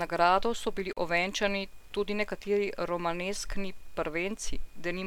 nagrado so bili ovenčani tudi nekateri romaneskni prvenci, denimo